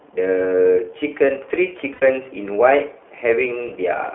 the chicken three chicken in white having their